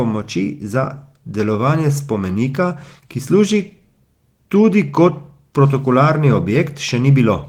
pomoči za delovanje spomenika, ki služi tudi kot protokolarni objekt, še ni bilo.